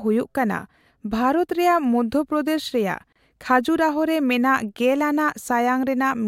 ᱦᱩᱭᱩᱜ ᱠᱟᱱᱟ ᱵᱷᱟᱨᱚᱛ ᱨᱮᱭᱟᱜ ᱢᱚᱫᱽᱫᱷᱚᱯᱨᱚᱫᱮᱥ ᱨᱮᱭᱟᱜ ᱠᱷᱟᱡᱩᱨᱟᱦᱳ ᱨᱮ ᱢᱮᱱᱟᱜ ᱜᱮᱞ ᱟᱱᱟᱜ ᱥᱟᱭᱟᱝ ᱨᱮᱱᱟᱜ